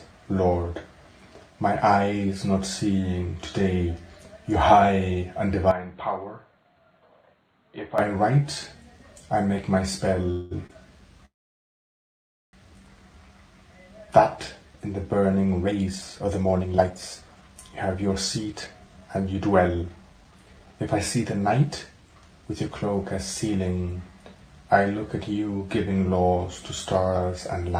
Lord? My eyes not seeing today your high and divine power. If I write, I make my spell. That in the burning rays of the morning lights, you have your seat and you dwell. If I see the night with your cloak as ceiling, I look at you giving laws to stars and